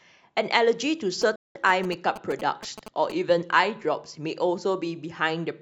an allergy to certain eye makeup products or even eye drops may also be behind the